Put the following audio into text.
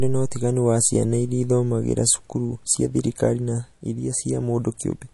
na ũtiganu wa ciana iria ithomagĩra cukuru cia thirikari na iria cia mũndũ kĩũmbe.